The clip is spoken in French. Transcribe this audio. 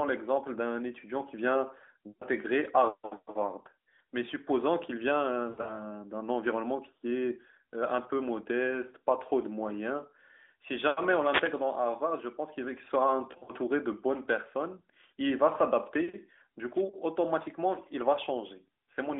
l'exemple d'un étudiant qui vient d'intégrer Harvard. Mais supposons qu'il vient euh, d'un, d'un environnement qui est euh, un peu modeste, pas trop de moyens. Si jamais on l'intègre dans Harvard, je pense qu'il va- qu'il sera ent- entouré de bonnes personnes. Il va s'adapter. Du coup, automatiquement, il va changer. C'est mon